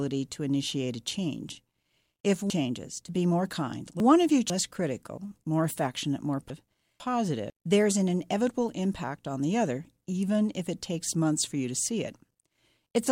ability to initiate a change. If one of you changes to be more kind, less critical, more affectionate, more positive, there's an inevitable impact on the other, even if it takes months for you to see it. It's